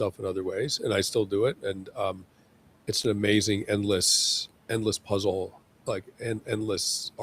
myself in other ways, and I still do it. And um, it's an amazing, endless, endless puzzle, like en- endless